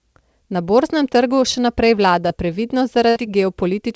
Na borznem trgu še naprej vlada previdnost zaradi geopolitičnih